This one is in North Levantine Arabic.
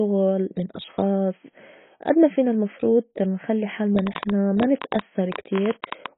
شغُل من أشخاص أد ما فينا المفروض نخلّي حالنا نحن ما نتـأسّر كتير